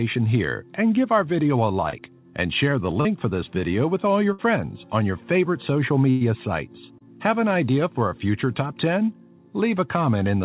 here and give our video a like, and share the link for this video with all your friends on your favorite social media sites. Have an idea for a future top 10? Leave a comment in the